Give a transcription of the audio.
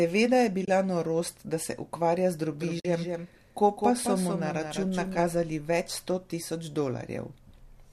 Seveda je bila norost, da se ukvarja z drobižem, ko pa so mu na račun nakazali več sto tisoč dolarjev.